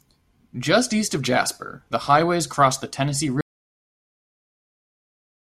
Just east of Jasper, the highways cross the Tennessee River